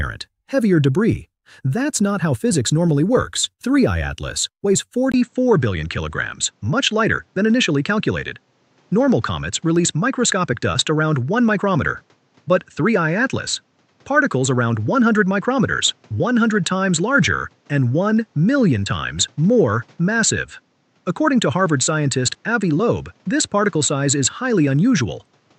parent, heavier debris. That's not how physics normally works. 3I Atlas weighs 44 billion kilograms, much lighter than initially calculated. Normal comets release microscopic dust around 1 micrometer, but 3I Atlas particles around 100 micrometers, 100 times larger, and 1 million times more massive. According to Harvard scientist Avi Loeb, this particle size is highly unusual.